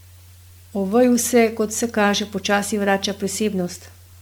Oveju se, kot vse kaže, počasi vrača prisebnost.